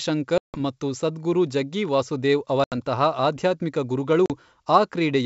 ರವಿಶಂಕರ್ ಮತ್ತು ಸದ್ಗುರು ಜಗ್ಗಿ ವಾಸುದೇವ್ ಅವರಂತಹ ಆಧ್ಯಾತ್ಮಿಕ ಗುರುಗಳೂ ಆ ಕ್ರೀಡೆಯನ್ನು